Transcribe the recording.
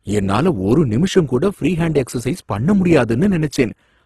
என்னால ஒரு நிமிஷம் கூட ஃப்ரீ ஹேன்ட் எக்சர்சைஸ் பண்ண முடியாதுனு நினைச்சேன்.